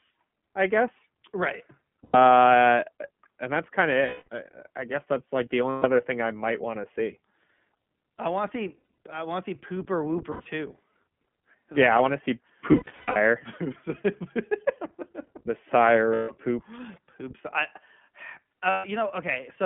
I guess. Right. Uh, and that's kind of it. I, I guess that's like the only other thing I might want to see. I want to see. I want to see Pooper Wooper too. Yeah, I want to see Poop Sire. the sire of poops. Poops. I. Uh, you know. Okay.